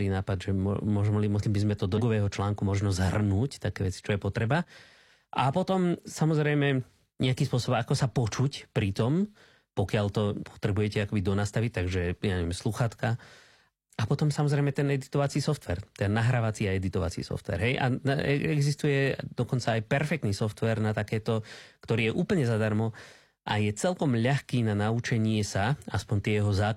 nápad, že možno, mohli by sme to do blogového článku možno zhrnúť, také veci, čo je potreba. A potom samozrejme nejaký spôsob, ako sa počuť pri tom, pokiaľ to potrebujete akoby donastaviť, takže ja neviem, sluchatka, a potom samozrejme ten editovací software, ten nahrávací a editovací software. Hej? A e, existuje dokonca aj perfektný software na takéto, ktorý je úplne zadarmo a je celkom ľahký na naučenie sa, aspoň tie jeho